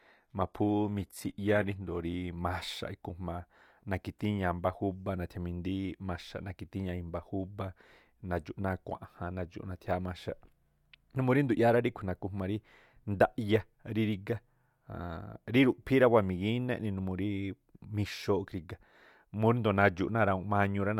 Maphú mitsi̱ꞌyá ríjndo̱o rí maxaꞌ ikujama naki̱tíñaa̱ mbá khúbá nathiamindíí maxaꞌ, naki̱tíña̱a i̱mba̱ júbá nadxu̱ꞌ náa̱ khuaꞌja̱n nadxu̱ꞌ nathiáá maxaꞌ, numuu rí nduꞌyáá rá ríꞌkhui̱ nakujma rí ndaꞌya rí rígá. Rí ruꞌphíí rá wáa̱ migíná eꞌni numuu rí mixooꞌ kri̱ga̱, ndoo̱ nadxu̱ꞌ náa̱ rawuunꞌ mañu rá